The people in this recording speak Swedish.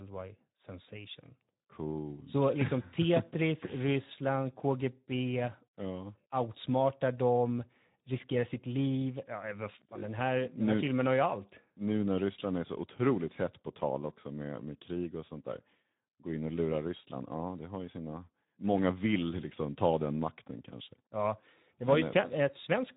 worldwide sensation. Cool. Så liksom Tetris, Ryssland, KGB, ja. outsmartar dem, riskerar sitt liv. Ja, den här, den här nu, filmen har ju allt. Nu när Ryssland är så otroligt hett på tal också med, med krig och sånt där, gå in och lura Ryssland, ja det har ju sina många vill liksom ta den makten kanske. Ja, det var ju ett, ett svenskt